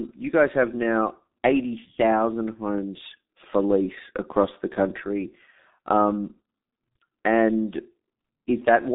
you guys have now 80,000 homes for lease across the country. Um, and is that